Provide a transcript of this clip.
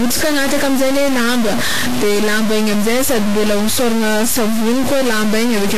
arotsaka agnaty aka amizay le lamba, de lamba igny amizay sady mbola hosôragna savony koa lamba igny aveke